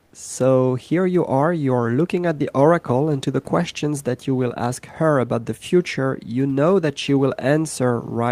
So here you are, you're looking at the oracle and to the questions that you will ask her about the future, you know that she will answer right